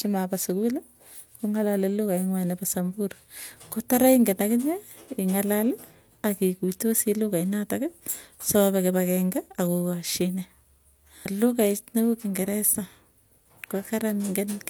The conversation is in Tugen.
chemapa sugul kongalali lugait nywa nepo samburu ko tara ingen akinye ingalal akiguitosi lugait notok sope kipagenge agogashine. Lugait neu kingeresa ko kararan ingen